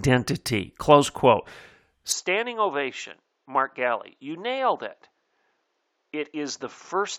identity. Close quote. Standing ovation, Mark Galli. You nailed it. It is the first